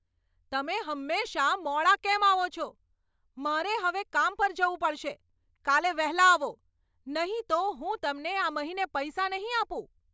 તમે હંમેશા મોડા કેમ આવો છો? મારે હવે કામ પર જવું પડશે! કાલે વહેલા આવો, નહીં તો હું તમને આ મહિને પૈસા નહીં આપું.